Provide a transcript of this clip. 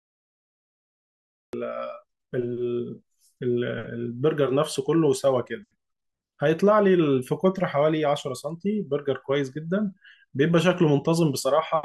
ال ال ال- البرجر نفسه كله سوا كده هيطلع لي ال- في قطر حوالي 10 سنتي برجر كويس جدا بيبقى شكله منتظم بصراحة